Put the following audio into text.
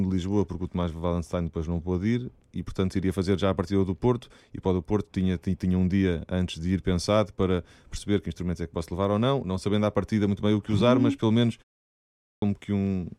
de Lisboa porque o Tomás Valenstein depois não pôde ir e, portanto, iria fazer já a partida do Porto. E para o Porto tinha, tinha um dia antes de ir pensado para perceber que instrumentos é que posso levar ou não, não sabendo à partida muito bem o que usar, uhum. mas pelo menos ter como que um,